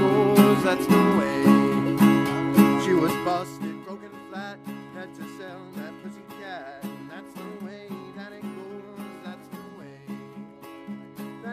goes. That's the way she was busted broken flat, had to sell that pussy cat. That's the way that it goes, that's the way,